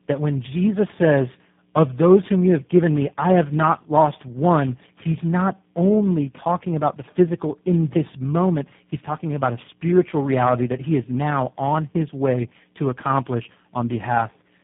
That when Jesus says, of those whom you have given me, I have not lost one. He's not only talking about the physical in this moment, he's talking about a spiritual reality that he is now on his way to accomplish on behalf